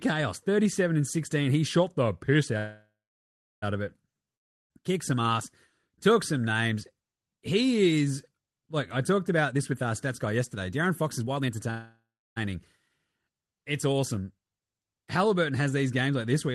chaos. 37 and 16, he shot the piss out of it. Kicked some ass, took some names. He is, like I talked about this with our uh, stats guy yesterday. De'Aaron Fox is wildly entertaining. It's awesome Haliburton has these games like this where